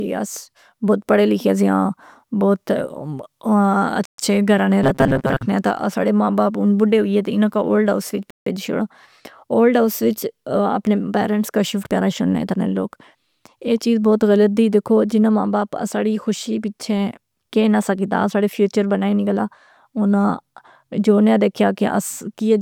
جی اس بہت پڑھے لکھے سیاں۔ بہت اچھے گھرانے را تعلق رکھنے تا اساڑے ماں باپ ان بڈے ہوئی گۓ تہ اناں کا اولڈ ہاؤس وچ بھیجی شوڑا۔ اولڈ ہاؤس وچ اپنے پیرنٹس کا شفٹ کرا شوڑنے تہ نے لوگ۔ اے چیز بہت غلط دی۔ دیکھو جنہاں ماں باپ اساڑی خوشی بچھے کہ نہ سہ کیتا۔ اساڑے فیوچر بناۓ نی گلا اناں جو نیا دیکھیا کہ اس کیے